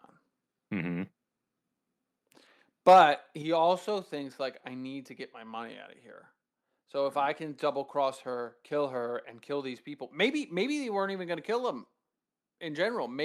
on. Mm-hmm. But he also thinks like I need to get my money out of here. So if I can double cross her, kill her, and kill these people, maybe maybe they weren't even going to kill them in general.